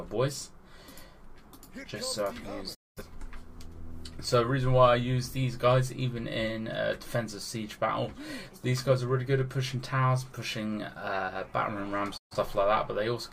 boys, just so I can use So the reason why I use these guys, even in a defensive siege battle, these guys are really good at pushing towers, pushing uh, battering rams stuff like that, but they also